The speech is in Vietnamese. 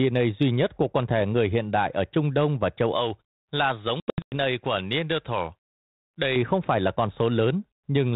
DNA duy nhất của quần thể người hiện đại ở Trung Đông và châu Âu là giống với DNA của Neanderthal. Đây không phải là con số lớn nhưng